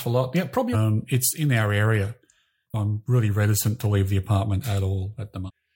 a lot. Yeah, probably um, it's in our area, I'm really reticent to leave the apartment at all at the